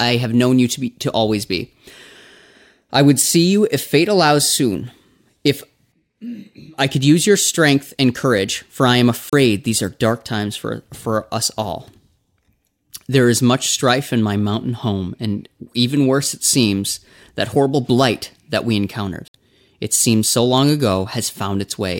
I have known you to be to always be. I would see you if fate allows soon. If I could use your strength and courage, for I am afraid these are dark times for, for us all. There is much strife in my mountain home, and even worse it seems, that horrible blight that we encountered, it seems so long ago, has found its way